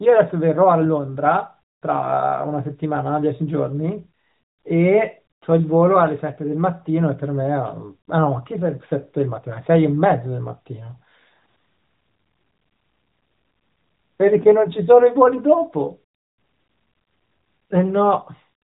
io adesso verrò a Londra tra una settimana, dieci giorni, e ho il volo alle sette del mattino e per me... è un- Ah no, ma che sette del mattino? Alle sei e mezzo del mattino. Perché non ci sono i voli dopo. Eh no,